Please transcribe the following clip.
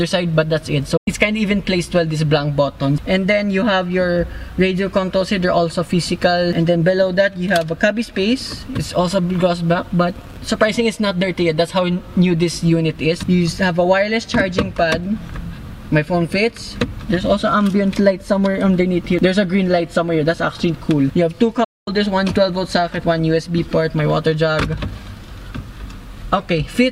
side, but that's it. So it's kind of even placed well, these blank buttons. And then you have your radio controls here. They're also physical. And then below that, you have a cubby space. It's also gloss back, but surprising it's not dirty yet. That's how new this unit is. You have a wireless charging pad. My phone fits. There's also ambient light somewhere underneath here. There's a green light somewhere. That's actually cool. You have two cup holders, one 12 volt socket, one USB port, my water jug. Okay, fits